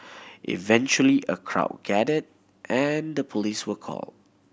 eventually a crowd gathered and the police were called